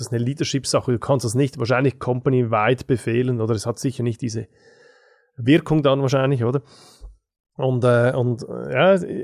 das eine Leadership-Sache. Du kannst das nicht wahrscheinlich company-weit befehlen, oder es hat sicher nicht diese Wirkung dann wahrscheinlich, oder? Und, äh, und äh, ja,